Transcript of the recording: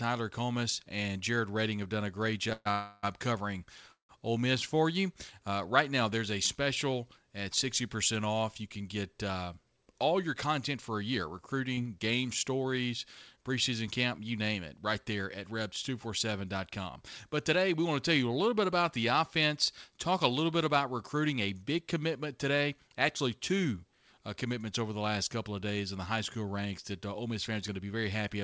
Tyler Comas, and Jared Redding have done a great job covering Ole Miss for you. Uh, right now, there's a special at 60% off. You can get. Uh, all your content for a year recruiting, game stories, preseason camp, you name it, right there at Rebs247.com. But today we want to tell you a little bit about the offense, talk a little bit about recruiting, a big commitment today, actually two uh, commitments over the last couple of days in the high school ranks that uh, Ole Miss fans are going to be very happy